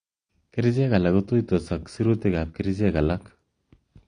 Kerchek alak kotustoi aka sirutik ab kerchek alak.